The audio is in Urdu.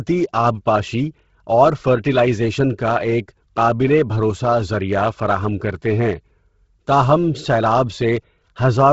آبپاشی اور فرٹیلائزیشن کا ایک قابل بھروسہ ذریعہ فراہم کرتے ہیں، تاہم سیلاب سے ہزاروں